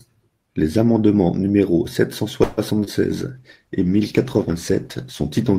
Les amendements numéros sept cent soixante-seize et mille quatre-vingt-sept sont